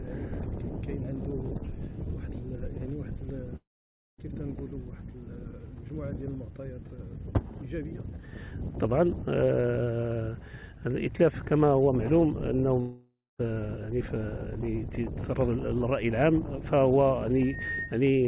تنقولوا واحد المجموعه ديال المعطيات ايجابيه طبعا آه الاتلاف كما هو معلوم انه يعني في يعني تيتسرب الراي العام فهو يعني يعني